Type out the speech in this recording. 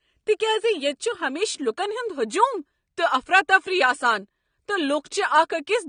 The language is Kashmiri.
تکیازِ ییٚتہ چھ ہمیشہٕ لوٗكن ہٖند ہجوم تہٕ افراتفری آسان، تہٕ لوٗکھ چھِ اکھ أکس